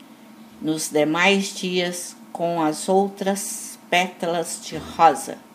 nos demais dias com as outras pétalas de rosa,